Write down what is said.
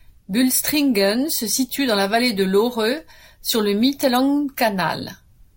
Bülstringen se situe dans la vallée de l'Ohre, sur le Mittellandkanal.